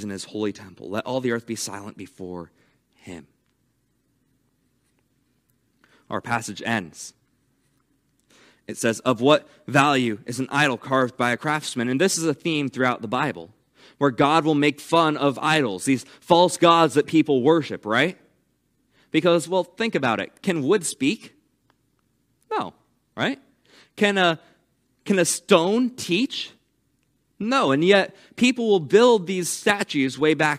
in his holy temple. Let all the earth be silent before him. Our passage ends. It says, Of what value is an idol carved by a craftsman? And this is a theme throughout the Bible where God will make fun of idols, these false gods that people worship, right? Because, well, think about it. Can wood speak? No, right? Can a, can a stone teach? No, and yet people will build these statues way back